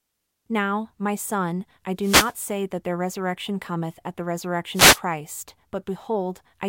Now, my son, I do not say that their resurrection cometh at the resurrection of Christ, but behold, I